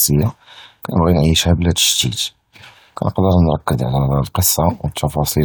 קִנְבְּגִי נִעֵישָה בְּלַא תַּשְתִית, קִנְקַדַּר נִרְכַּז עַלַהָא אִל-קִסָה וְאִל-תַּפְסִיל